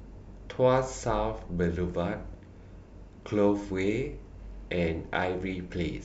Tuas South Boulevard Clove Way and Irving Place